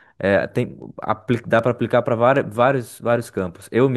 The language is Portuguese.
É, tem, apli- dá para aplicar para vários, vários campos. Eu